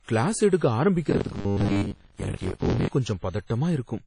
Class எடுக்க ஆரம்பிக்கிறதுக்கு முன்னாடி எனக்கு எப்பவுமே கொஞ்சம் பதட்டமா இருக்கும்.